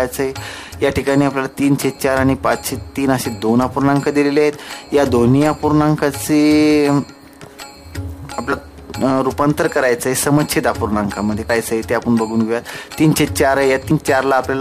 पाहायचं आहे या ठिकाणी आपल्याला तीन छेद चार आणि पाच छेद तीन असे दोन अपूर्णांक दिलेले आहेत या दोन्ही अपूर्णांकाचे आपल्याला रूपांतर करायचं आहे समच्छेद अपूर्णांकामध्ये आहे ते आपण बघून घेऊया तीन छेद चार आहे या चारला आपल्याला